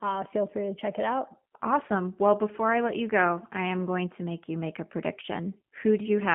uh, feel free to check it out. Awesome. Well, before I let you go, I am going to make you make a prediction. Who do you